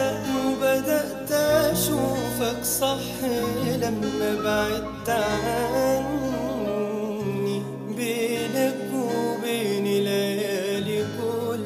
وبدأت اشوفك صح لما بعدت عني بينك وبين ليالي كل